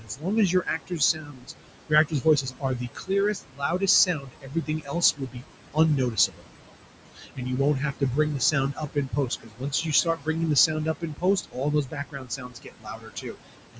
as long as your actors' sounds, your actors' voices are the clearest, loudest sound, everything else will be unnoticeable. And you won't have to bring the sound up in post because once you start bringing the sound up in post, all those background sounds get louder too. And